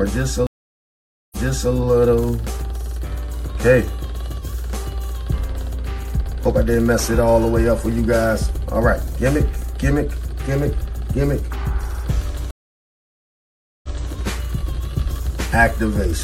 just a little. Okay. Hope I didn't mess it all the way up for you guys. All right, gimmick, gimmick, gimmick, gimmick. Activation.